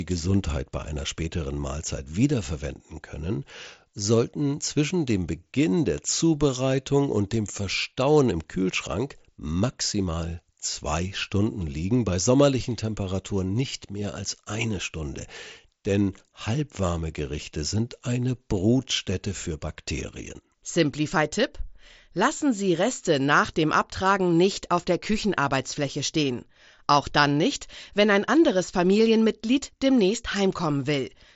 Gesundheit bei einer späteren Mahlzeit wiederverwenden können, sollten zwischen dem Beginn der Zubereitung und dem Verstauen im Kühlschrank maximal zwei Stunden liegen, bei sommerlichen Temperaturen nicht mehr als eine Stunde. Denn halbwarme Gerichte sind eine Brutstätte für Bakterien. Simplify-Tipp? Lassen Sie Reste nach dem Abtragen nicht auf der Küchenarbeitsfläche stehen. Auch dann nicht, wenn ein anderes Familienmitglied demnächst heimkommen will.